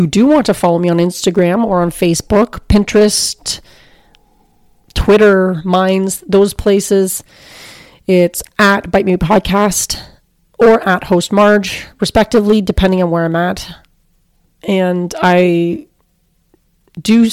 do want to follow me on Instagram or on Facebook, Pinterest, Twitter, Minds, those places, it's at Bite Me Podcast or at host Marge, respectively, depending on where I'm at. And I do